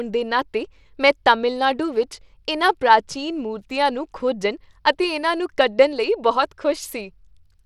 ਦੇ ਨਾਤੇ, ਮੈਂ ਤਾਮਿਲਨਾਡੂ ਵਿੱਚ ਇਹਨਾਂ ਪ੍ਰਾਚੀਨ ਮੂਰਤੀਆਂ ਨੂੰ ਖੋਜਣ ਅਤੇ ਇਹਨਾਂ ਨੂੰ ਕੱਢਣ ਲਈ ਬਹੁਤ ਖੁਸ਼ ਸੀ